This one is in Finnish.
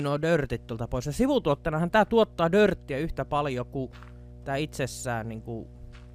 nuo dörtit tuolta pois. Ja sivutuottenahan tää tuottaa dörttiä yhtä paljon kuin tää itsessään niinku